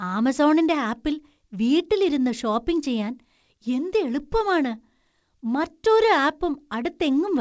ആമസോണിൻ്റെ ആപ്പിൽ വീട്ടിൽ ഇരുന്ന് ഷോപ്പിംഗ് ചെയ്യാൻ എന്ത് എളുപ്പമാണ്; മറ്റൊരു ആപ്പും അടുത്തെങ്ങും